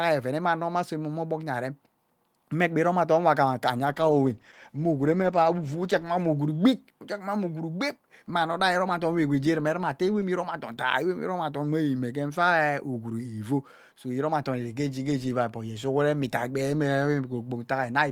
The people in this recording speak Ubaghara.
ee oven eme ano ome asemomo ogbog nye arem mmegbi iroma adom we agham aka aye aukawowen mma ugwuru me agbe ewe ivuu ijchek momo ugwuru gbeg uchek momo ugwuru ghaep mme another iroma adom wewe ghee irume ruma ate nnwe mme iroma adom taa ewee mme iremaa adon mmwe imeghe nfaehe ugwuru ivuu so iroma adom ire kechi kechi but ye sughuren mme udai kee emee kpooo kpok atat nnahi